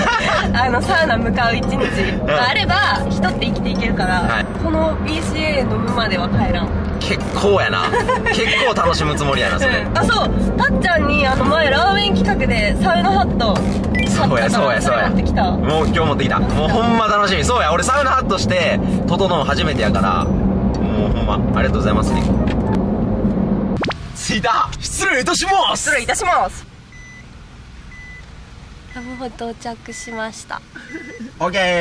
らあのサウナ向かう一日があれば人って生きていけるから、はい、この BCA 飲むまでは帰らん結構やな 結構楽しむつもりやなそれ、うん、あそうたっちゃんにあの前ラーメン企画でサウナハットそうやそうやそうやもう今日持ってきたもうほんま楽しみそうや俺サウナハットして整う初めてやからもうほんまありがとうございますね着いた失礼いたします失礼いたします到着しましたオッケー